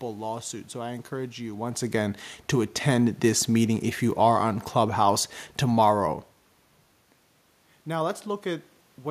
lawsuit. So I encourage you once again to attend this meeting if you are on Clubhouse tomorrow. Now let's look at what's